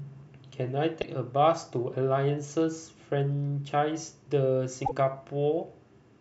can I take a bus to Alliance Francaise De Singapour